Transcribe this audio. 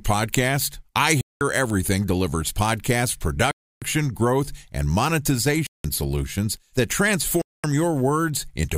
podcast? I Hear Everything delivers podcast production, growth, and monetization solutions that transform your words into